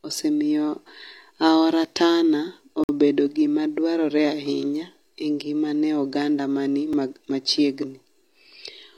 osemiyo aora Tana obedo gima dwarore ahinya e ngima ne oganda mani machiegni.